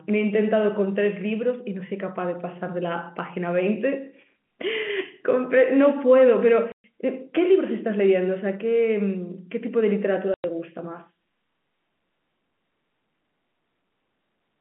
He intentado con tres libros y no soy capaz de pasar de la página veinte Compré- no puedo, pero eh, ¿qué libros estás leyendo? O sea, ¿qué, mm, qué tipo de literatura te gusta más?